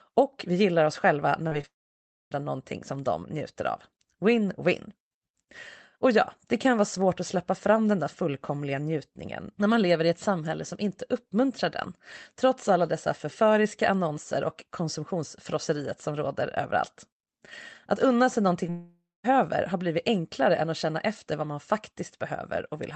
Och vi gillar oss själva när vi någonting som de njuter av. Win-win. Och ja, det kan vara svårt att släppa fram den där fullkomliga njutningen när man lever i ett samhälle som inte uppmuntrar den, trots alla dessa förföriska annonser och konsumtionsfrosseriet som råder överallt. Att unna sig någonting behöver har blivit enklare än att känna efter vad man faktiskt behöver och vill